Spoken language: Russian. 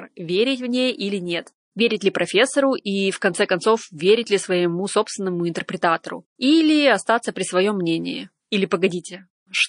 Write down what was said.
верить в ней или нет верить ли профессору и, в конце концов, верить ли своему собственному интерпретатору. Или остаться при своем мнении. Или погодите, что